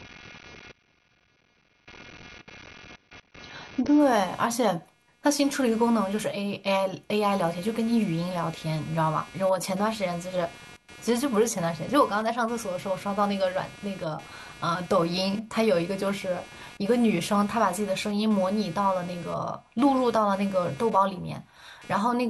对，而且它新出了一个功能，就是 A AI AI 聊天，就跟你语音聊天，你知道吗？然后我前段时间就是，其实就不是前段时间，就我刚刚在上厕所的时候，我刷到那个软那个呃抖音，它有一个就是一个女生，她把自己的声音模拟到了那个录入到了那个豆包里面，然后那